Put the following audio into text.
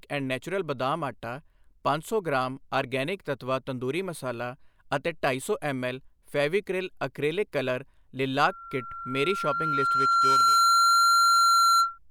And naturals ਬਦਾਮ ਆਟਾ, ਪੰਜ ਸੌ ਗ੍ਰਾਮ ਆਰਗੈਨਿਕ ਤੱਤਵਾ ਤੰਦੂਰੀ ਮਸਾਲਾ ਅਤੇ ਢਾਈ ਸੌ M L Fevicryl acrylic colour lilac kit ਮੇਰੀ ਸ਼ੌਪਿੰਗ ਲਿਸਟ ਵਿੱਚ ਜੋੜ ਦਿਓ।